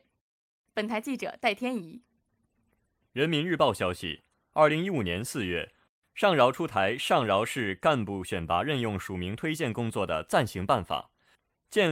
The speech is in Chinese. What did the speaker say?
本台记者戴天怡。《人民日报》消息：二零一五年四月，上饶出台《上饶市干部选拔任用署名推荐工作的暂行办法》，建